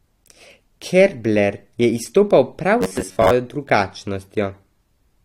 Kerbler je izstopal prav s svojo drugačnostjo.